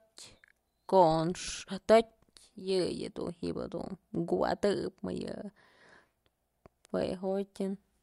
kon xodotyë yëyë jedun ji'ib kuwa'atëp mëyë jue jotyën.